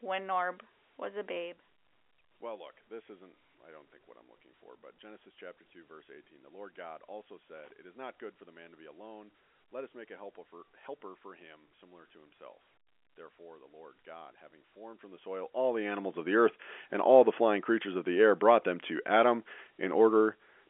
when Norb was a babe. Well, look, this isn't, I don't think, what I'm looking for, but Genesis chapter 2, verse 18 The Lord God also said, It is not good for the man to be alone. Let us make a helper for, helper for him, similar to himself. Therefore, the Lord God, having formed from the soil all the animals of the earth and all the flying creatures of the air, brought them to Adam in order